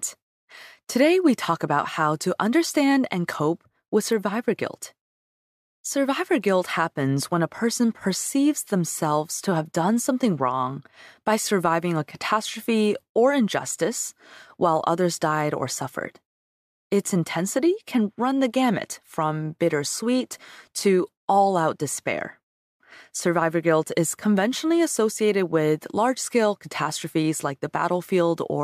Today, we talk about how to understand and cope with survivor guilt. Survivor guilt happens when a person perceives themselves to have done something wrong by surviving a catastrophe or injustice while others died or suffered. Its intensity can run the gamut from bittersweet to all out despair. Survivor guilt is conventionally associated with large scale catastrophes like the battlefield or